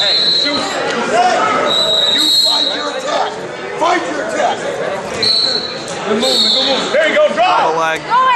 Hey, shoot. Hey, you fight your attack. Fight your attack. Good movement, good movement. There you go, drop. Oh, leg. Go